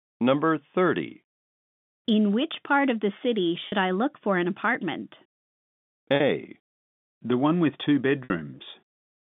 Number 30. In which part of the city should I look for an apartment? A. The one with two bedrooms.